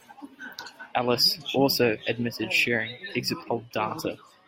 Ellis also admitted sharing exit-poll data